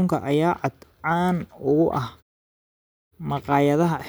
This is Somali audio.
ayaa aad caan uga ah maqaayadaha